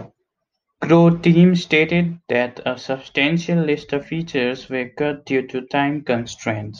Croteam stated that a substantial list of features were cut due to time constraints.